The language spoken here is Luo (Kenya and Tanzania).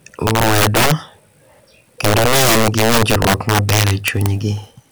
lwedo, kendo ni en gi winjruok maber e chunygi.